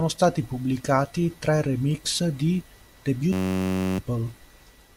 stati pubblicati tre remix di "The Beautiful People".